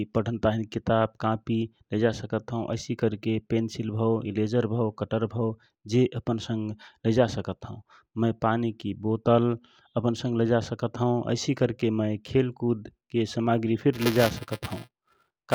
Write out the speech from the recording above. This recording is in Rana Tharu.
पढन ताँहि किताव, कापि लौजा सकत हौ ऐसी करके पेन्सील भव इलेजर भव कटर भव जे अपन संग लैजा सकत हौ मय पानी कि बोटल अपन संग लैजा हौ ऐसी करके मय खेल कुदके समाग्रि फिर लैजा सकत हौ ।